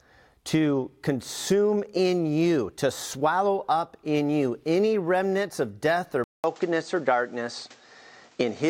to consume in you, to swallow up in you any remnants of death or brokenness or darkness in His